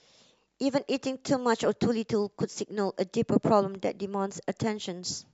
even eating too much or too little could signal a deeper problem that demands attentions